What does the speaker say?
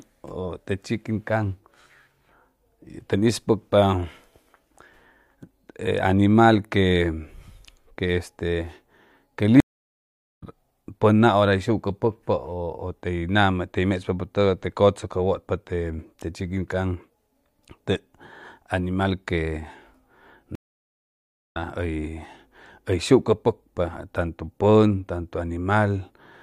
t techikg hong teng ispocpa agmal que que este que pon ga ora t sucu poepa o tej gama tei melscpa togar te cotsoye wotpa techikg hong teb agmal que bj sucu poepa tantu pon tantu agmal